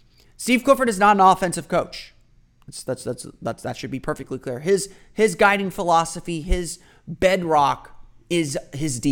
Steve Clifford is not an offensive coach. That's, that's, that's, that's, that should be perfectly clear. His, his guiding philosophy, his bedrock is his